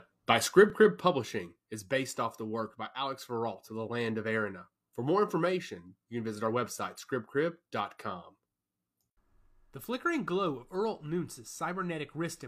by Scrib Crib Publishing is based off the work by Alex Veralt to the land of Arena. For more information, you can visit our website, scribcrib.com. The flickering glow of Earl Noonce's cybernetic wrist